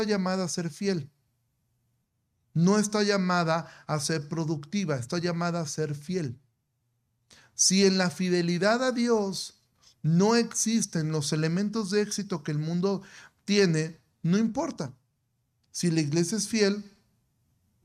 llamada a ser fiel. No está llamada a ser productiva, está llamada a ser fiel. Si en la fidelidad a Dios no existen los elementos de éxito que el mundo tiene, no importa. Si la iglesia es fiel,